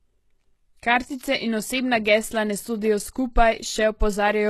Kartice in osebna gesla ne sodijo skupaj, še opozarjajo